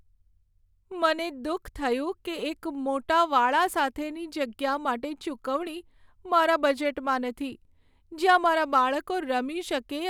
મને દુઃખ થયું કે એક મોટા વાડા સાથેની જગ્યા માટે ચૂકવણી મારા બજેટમાં નથી, જ્યાં મારા બાળકો રમી શકે